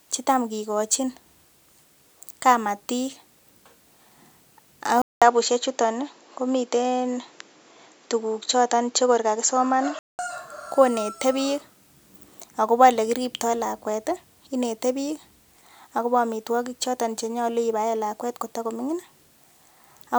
chetam kikochin kamatik ako kitabusiek chuton komiten tuguk chetor kakisoman konete biik akobo ole kiriptoi lakwet, amitwogik chenyolu ibvaen lakwet kotokoming'in